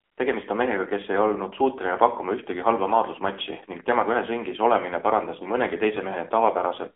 Tegemist on mehega, kes ei olnud suuteline pakkuma ühtegi halba maadlusmatši ning temaga ühes ringis olemine parandas nii mõnegi teise mehe tavapäraselt